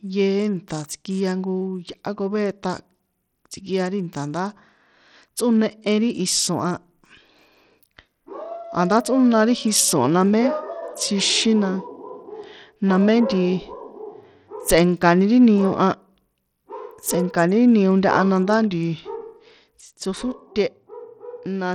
yeé nta̱ tsikia nko ya cubeta tsiki ri nṭa̱ ndá tsꞌónehe ri jisón, a̱ndá tsꞌóna ri iso̱n na mé tsjixin na mé nti tse̱nka̱ni ri nio a, tse̱nka̱ni ti nio ntaha nandá nti tsoxróte, na